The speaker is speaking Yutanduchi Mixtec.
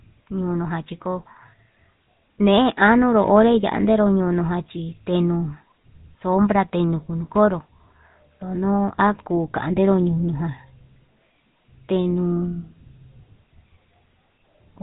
nunujan chiko'o ñe'e anuru onré yandero ñonojan chi sombra tenuu kukonró tenuu akuu, kandero ñunuka tenuu